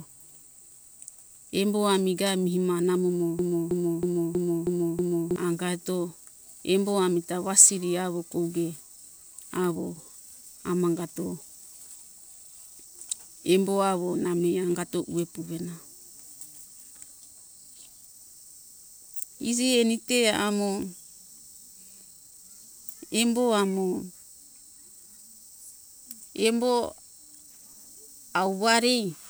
embo amiga mi ma namomo angato embo amita wasiri awo koge awo amangato embo awo na mei angato uwe puwena iji enite amo embo amo embo awarei